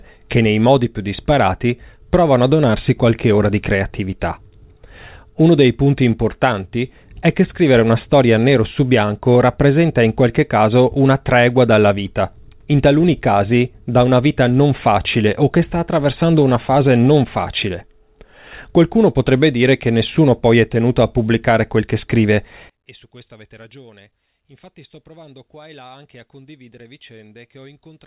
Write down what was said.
che nei modi più disparati provano a donarsi qualche ora di creatività. Uno dei punti importanti è che scrivere una storia nero su bianco rappresenta in qualche caso una tregua dalla vita, in taluni casi da una vita non facile o che sta attraversando una fase non facile. Qualcuno potrebbe dire che nessuno poi è tenuto a pubblicare quel che scrive, e su questo avete ragione. Infatti sto provando qua e là anche a condividere vicende che ho incontrato